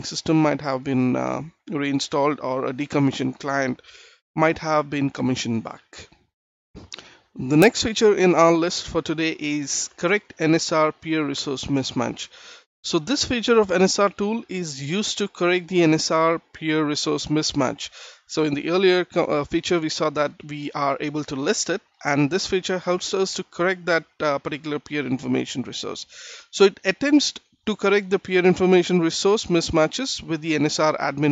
system might have been uh, reinstalled or a decommissioned client might have been commissioned back. The next feature in our list for today is correct NSR peer resource mismatch. So this feature of NSR tool is used to correct the NSR peer resource mismatch. So in the earlier uh, feature, we saw that we are able to list it and this feature helps us to correct that uh, particular peer information resource. So it attempts to correct the peer information resource mismatches with the NSR admin